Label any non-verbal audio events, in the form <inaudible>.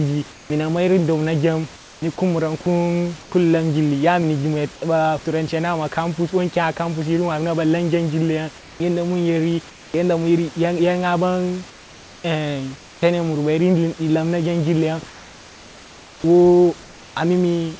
ъalgi minamma yirin dobna gyam ni kumura kun lam gilli, yamini gimu ъa turanchi yanama campus ъonkyam a campus yirin waъina ba lam gyam gilli yam yanda munnyeri yanda <unintelligible> yirin lamna gyam gilliyam